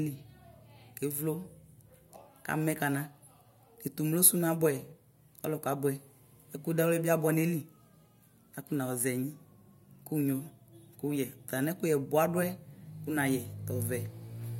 ayili kevlo kamɛ kana netʋ mlosʋ nʋ abʋɛ ɔlɔkʋ abʋɛ ɛkudawliɛ bi abʋɛ neli lakʋ nɔzɛnyi kʋnyo koyɛ talanʋ ɛkʋyɛ bʋadʋɛ kunayɛ tɔvɛ.